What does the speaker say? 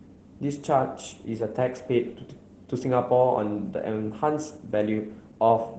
this charge is a tax paid to Singapore on the enhance value of